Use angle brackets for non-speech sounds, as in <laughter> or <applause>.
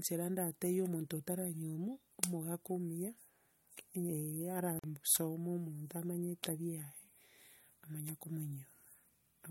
enchera ndatebie omonto otaranyiowa omogaka omuya <hesitation> arambu soma omonto amanye etabia yaye, amanye komonyioma.